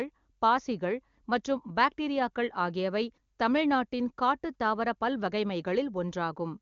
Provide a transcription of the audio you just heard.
பாசிகள் மற்றும் பாக்டீரியாக்கள் ஆகியவை தமிழ்நாட்டின் காட்டுத் தாவரப் பல்வகைமைகளில் ஒன்றாகும்.